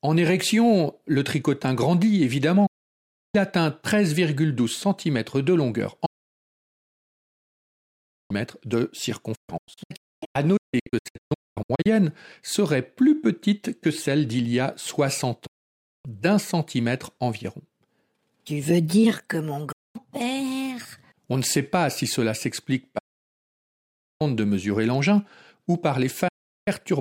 En érection, le tricotin grandit, évidemment, atteint 13,12 cm de longueur en cm de circonférence. Ok. À noter que cette longueur moyenne serait plus petite que celle d'il y a 60 d'un centimètre environ. Tu veux dire que mon grand-père... On ne sait pas si cela s'explique par de mesurer l'engin ou par les fameux